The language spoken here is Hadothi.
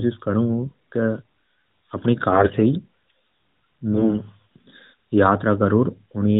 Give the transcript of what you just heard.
कार को उपयोग यात्रा के लिए